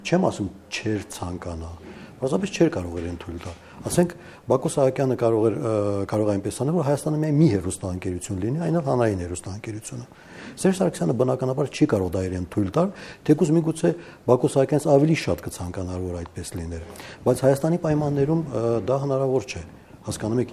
Չեմ ասում չեր ցանկանա, պարզապես չեր կարող իրեն թույլ տալ։ Ասենք Բակո Սահակյանը կարող էր կարող այնպես անել, որ Հայաստանը միայն մի հերոստանգերություն լինի, այն էլ հանրային հերոստանգերությունը։ Սերժ Սարգսյանը բնականաբար չի կարող դա իրեն թույլ տալ, թեկուզ միգուցե Բակո Սահակյանից ավելի շատ կցանկանար, որ այդպես լիներ։ Բայց Հայաստանի պայմաններում դա հնարավոր չէ հասկանում եք